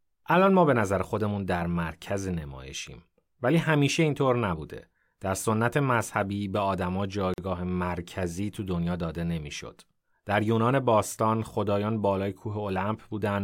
الان ما به نظر خودمون در مرکز نمایشیم ولی همیشه اینطور نبوده در سنت مذهبی به آدما جایگاه مرکزی تو دنیا داده نمیشد در یونان باستان خدایان بالای کوه المپ بودن